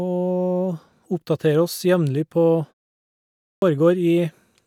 Og oppdatere oss jevnlig på foregår i